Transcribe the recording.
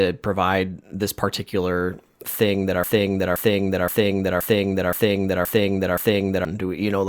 to provide this particular thing that our phone? Do we, you know,